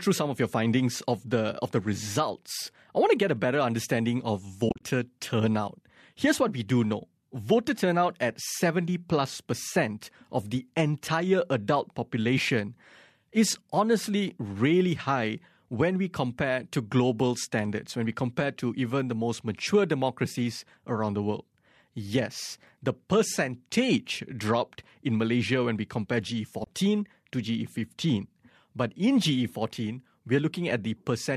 through some of your findings of the of the results, I want to get a better understanding of voter turnout. Here's what we do know voter turnout at 70 plus percent of the entire adult population is honestly really high when we compare to global standards, when we compare to even the most mature democracies around the world. Yes, the percentage dropped in Malaysia when we compare GE14 to GE15. But in GE14, we're looking at the percentage